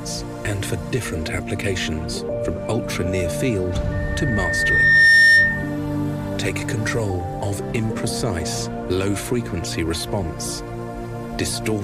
and for different applications from ultra near field to mastering. Take control of imprecise, low frequency response, distortion,